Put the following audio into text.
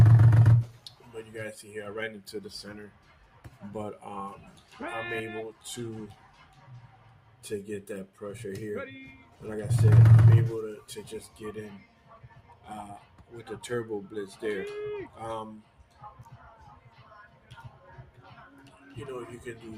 down. But you guys see here, I ran into the center, but um, I'm able to to get that pressure here. And like I said, I'm able to, to just get in. Uh, with the turbo blitz there. Um, you know, you can do